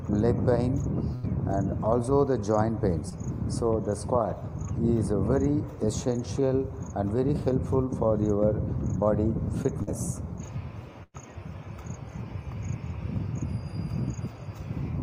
leg pain and also the joint pains. So the squat is is very essential and very helpful for your body fitness